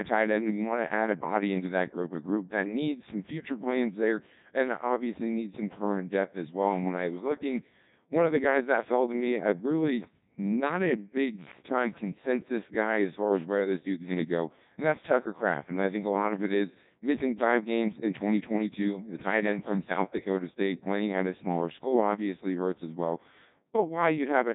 tight end and want to add a body into that group, a group that needs some future plans there and obviously needs some current depth as well. And when I was looking, one of the guys that fell to me, I really not a big time consensus guy as far as where this dude's going to go, and that's Tucker Kraft. And I think a lot of it is missing five games in 2022. The tight end from South Dakota State playing at a smaller school obviously hurts as well. But why you'd have a